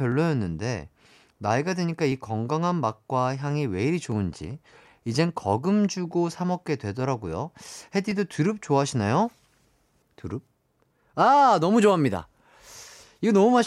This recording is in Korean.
별로였는데 나이가 드니까 이 건강한 맛과 향이 왜 이리 좋은지 이젠 거금 주고 사 먹게 되더라고요. 해디도 두릅 좋아하시나요? 두릅? 아 너무 좋아합니다. 이거 너무